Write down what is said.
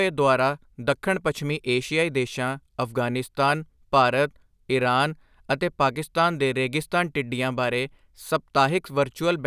ਦੁਆਰਾ ਦੱਖਣ ਪੱਛਮੀ ਏਸ਼ਿਆਈ ਦੇਸ਼ਾਂ ਅਫ਼ਗ਼ਾਨਿਸਤਾਨ, ਭਾਰਤ, ਇਰਾਨ ਅਤੇ ਪਾਕਿਸਤਾਨ ਦੇ ਰੇਗਿਸਤਾਨ ਟਿੱਡੀਆਂ ਬਾਰੇ ਸਪਤਾਹਿਕ ਵਰਚੁਅਲ